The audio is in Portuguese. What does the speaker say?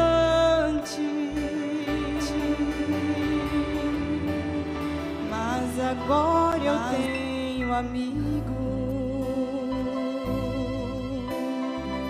agora eu tenho amigo.